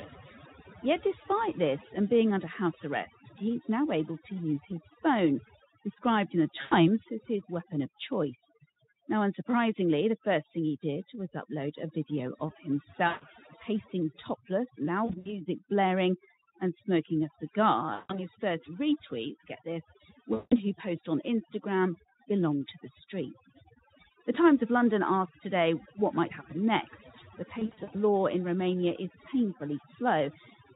Yet, despite this and being under house arrest, he's now able to use his phone, described in the Times as his weapon of choice. Now, unsurprisingly, the first thing he did was upload a video of himself, pacing topless, loud music blaring, and smoking a cigar. his first retweets, get this, who post on Instagram belong to the streets. The Times of London asks today what might happen next. The pace of law in Romania is painfully slow,